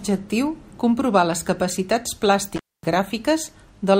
objectiu comprovar les capacitats plàstiques gràfiques de